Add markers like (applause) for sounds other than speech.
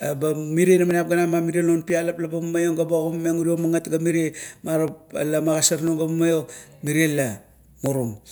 (hesitation) ba non inamaniap na non pialap laba mumaiong ga ogamameng ure magat ga ure marap la magosar nung, merela murum.